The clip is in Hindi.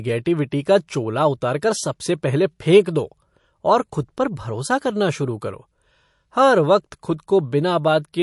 निगेटिविटी का चोला उतार कर सबसे पहले फेंक दो और खुद पर भरोसा करना शुरू करो। हर वक्त खुद को बिना बात के